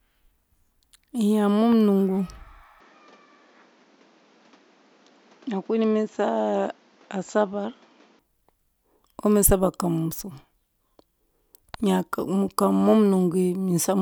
In yam on nungho, na kuni, misa asabar who mis aba kan musu inyaka mom nungho misa